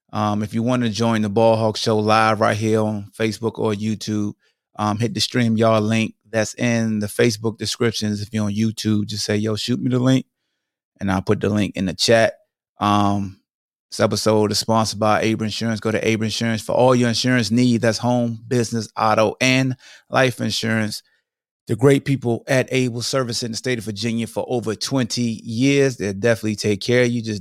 Um, if you want to join the Ball Hawk Show live right here on Facebook or YouTube, um, hit the stream y'all link that's in the Facebook descriptions. If you're on YouTube, just say, yo, shoot me the link and I'll put the link in the chat. Um, this episode is sponsored by Able Insurance. Go to Able Insurance for all your insurance needs. That's home, business, auto, and life insurance. The great people at Able Service in the state of Virginia for over 20 years. They'll definitely take care of you. Just